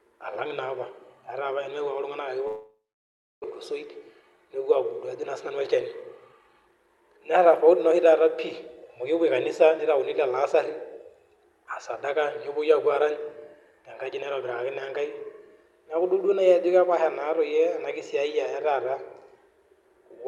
alang naa apa ore naapa kepuo iltung'ana alutoo osoit nepuo abudu osoit ashu olchani naa tofauti naa oshi taata pii amu kepuoi kanisa naitawuni lelo asari aa sadaka nepuoi Arany tenkaji naitobirakaki naa enkai neeku edol Ajo kepashaa ena kisiaya etaata